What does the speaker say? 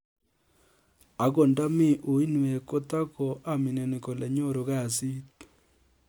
Akot nda mii uiinweek kotako amineni kole nyoruu kasiit